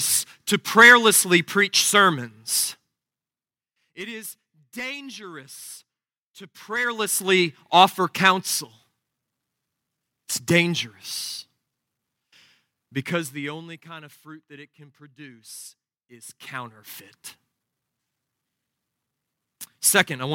to prayerlessly preach sermons. It is dangerous to prayerlessly offer counsel. It's dangerous because the only kind of fruit that it can produce is counterfeit. Second, I